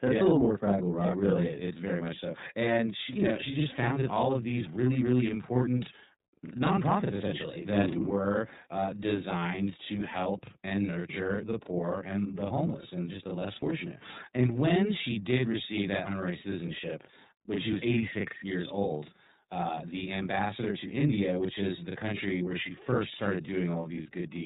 That's yeah. a little more Fraggle Rock. It really, it's very much so. And she, you know, she just founded all of these really, really important nonprofits essentially that mm-hmm. were uh, designed to help and nurture the poor and the homeless and just the less fortunate. And when she did receive that honorary citizenship, when she was 86 years old, uh, the ambassador to India, which is the country where she first started doing all of these good deeds,